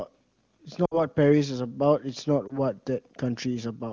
it's not what Paris is about it's not what that country is about